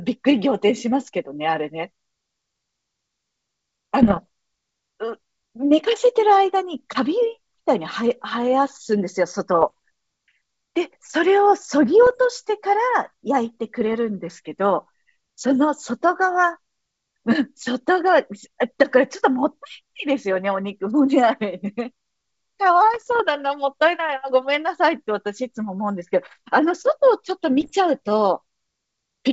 びっくり仰天しますけどね、あれね。あの、う寝かせてる間にカビみたいに生え、生やすんですよ、外を。で、それを削ぎ落としてから焼いてくれるんですけど、その外側、外側、だからちょっともったいないですよね、お肉もね、あれね。かわいそうだな、もったいないな、ごめんなさいって私いつも思うんですけど、あの、外をちょっと見ちゃうと、び